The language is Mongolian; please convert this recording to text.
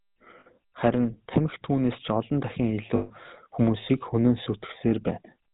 Харин тамхи түүнээс ч олон дахин илүү хүмүүсийг хөнөөн сүйтгэсээр байна.